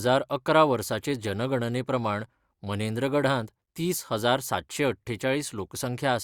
हजार अकरा वर्साचे जनगणने प्रमाण मनेन्द्रगढांत तीस हजार सातशें अठ्ठेचाळीस लोकसंख्या आसा.